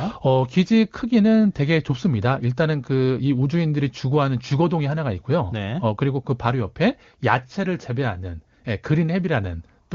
어, 기지 크기는 되게 좁습니다. 일단은 그 이 우주인들이 주거하는 주거동이 하나가 있고요. 네. 어, 그리고 그 바로 옆에 야채를 재배하는 예, 그린헵이라는 또